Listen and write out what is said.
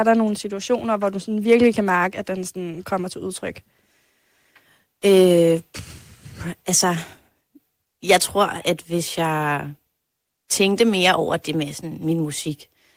der nogle situationer, hvor du sådan virkelig kan mærke, at den sådan kommer til udtryk? Øh, altså, jeg tror, at hvis jeg tænkte mere over det med sådan, min musik,